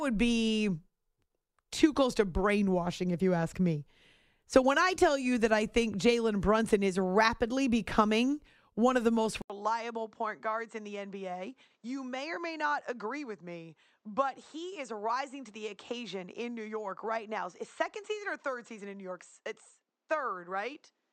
would be too close to brainwashing, if you ask me. So when I tell you that I think Jalen Brunson is rapidly becoming one of the most reliable point guards in the NBA. You may or may not agree with me, but he is rising to the occasion in New York right now. Is second season or third season in New York? It's third, right?